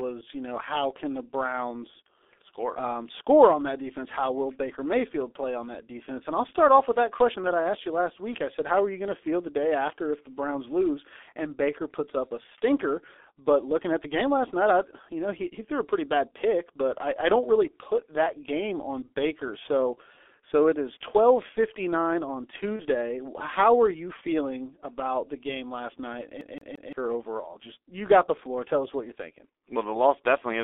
was, you know, how can the Browns score um, score on that defense? How will Baker Mayfield play on that defense? And I'll start off with that question that I asked you last week. I said, how are you going to feel the day after if the Browns lose and Baker puts up a stinker? But looking at the game last night, I, you know, he, he threw a pretty bad pick, but I, I don't really put that game on Baker. So so it is 12:59 on Tuesday. How are you feeling about the game last night and Baker overall? Just you got the floor. Tell us what you're thinking. Well, the loss definitely